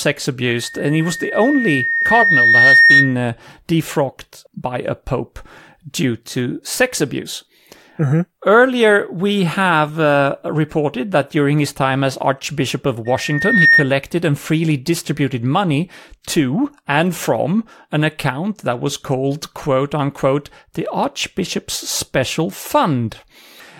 sex abuse, and he was the only cardinal that has been uh, defrocked by a pope due to sex abuse. Mm-hmm. Earlier, we have uh, reported that during his time as Archbishop of Washington, he collected and freely distributed money to and from an account that was called, quote unquote, the Archbishop's Special Fund.